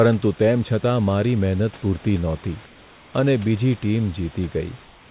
પરંતુ તેમ છતાં મારી મહેનત પૂરતી નહોતી અને બીજી ટીમ જીતી ગઈ.